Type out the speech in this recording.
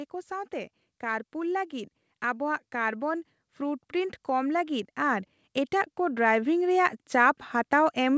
ᱠᱚ ᱥᱟᱶᱛᱮ ᱠᱟᱨᱯᱩᱞ ᱞᱟᱹᱜᱤᱫ, ᱟᱵᱚᱣᱟᱜ ᱠᱟᱨᱵᱚᱱ ᱯᱷᱩᱴᱯᱨᱤᱱᱴ ᱠᱚᱢ ᱞᱟᱹᱜᱤᱫ ᱟᱨ ᱮᱴᱟᱜ ᱠᱚ ᱰᱨᱟᱭᱵᱷᱤᱝ ᱨᱮᱭᱟᱜ ᱪᱟᱯ ᱦᱟᱛᱟᱣ ᱮᱢᱨᱮᱧ